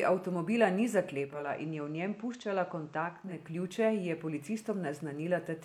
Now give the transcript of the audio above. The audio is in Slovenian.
avtomobila ni zaklepala in je v njem puščala kontaktne ključe, je policistom naznanila